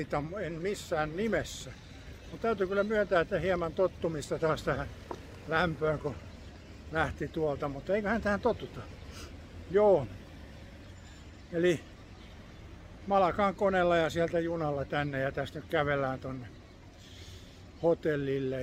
en missään nimessä. Mutta täytyy kyllä myöntää, että hieman tottumista taas tähän lämpöön, kun lähti tuolta. Mutta eiköhän tähän totuta. Joo. Eli Malakaan koneella ja sieltä junalla tänne ja tästä nyt kävellään tonne hotellille